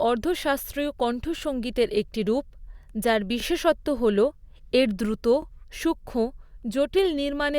অর্ধ শাস্ত্রীয় কণ্ঠসংগীতের একটি রূপ, যার বিশেষত্ব হল এর দ্রুত, সূক্ষ্ম, জটিল নির্মাণের